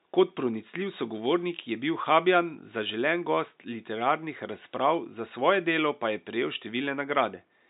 Kot pronicljiv sogovornik je bil Habjan zaželen gost literarnih razprav, za svoje delo pa je prejel številne nagrade.